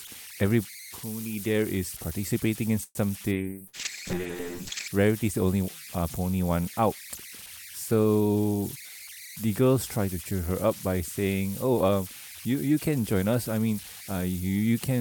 every pony there is participating in something, and Rarity is the only uh, pony one out. So the girls try to cheer her up by saying, "Oh, um, you you can join us. I mean, uh, you you can